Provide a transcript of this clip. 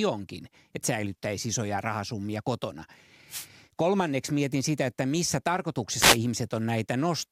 onkin, että säilyttäisi isoja rahasummia kotona. Kolmanneksi mietin sitä, että missä tarkoituksessa ihmiset on näitä nostanut,